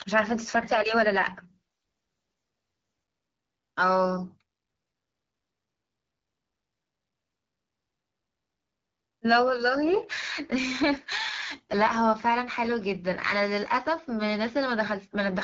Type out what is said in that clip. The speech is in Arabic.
مش عارفة انت اتفرجتي عليه ولا لا اه لا والله لا هو فعلا حلو جدا انا للاسف من الناس اللي ما دخلت ما